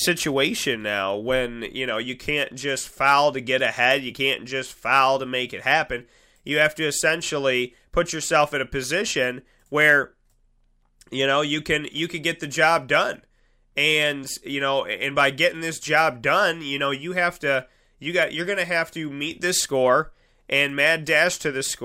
situation now when, you know, you can't just foul to get ahead, you can't just foul to make it happen. You have to essentially put yourself in a position where you know, you can you can get the job done. And, you know, and by getting this job done, you know, you have to you got you're going to have to meet this score and mad dash to the